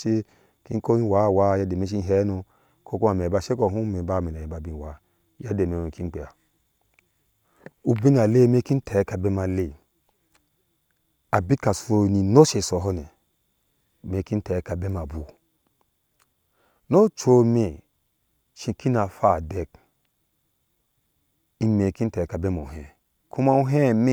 yɔɔkce ko inwawáá uyedde me si hɛ ŋo kokumw ame ba sheo hum me bame na hɛi inbabi wááa yedde me ŋyom ki kpea ubin ale me kin tek abema lei abika so ni ŋose sohane me kin tek abema buu nɔ ocui me shin kina hwa adek ime kin teka abemo ohɛikuma ohɛme